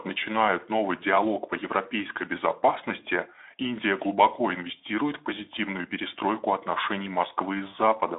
начинают новый диалог по европейской безопасности, Индия глубоко инвестирует в позитивную перестройку отношений Москвы с Западом.